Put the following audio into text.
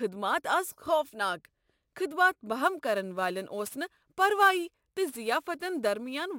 خدمات از خوفناک۔ خدمات بہم كرن والٮ۪ن اوس نہ پرواے تہٕ ضِیافتن درمیان